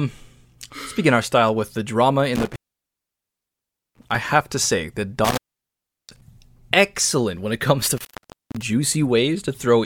speaking our style with the drama in I have to say that excellent when it comes to juicy ways to throw